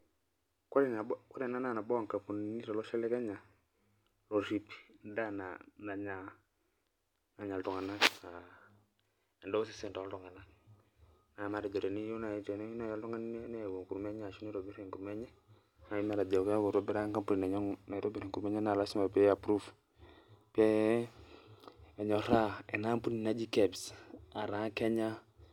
Ore ena naa nabo onkampunini tolosho lekenya narip endaa nanya ltunganak endaa osesen toltunganak. matejo teneyiou naaji oltungani neyau ashu neitobir enkurma enye naaji matejo eitobira enkampuni enye naitobir enkurma naa lasima pee eapprove pee enyoraa ena ambunai naji KEBS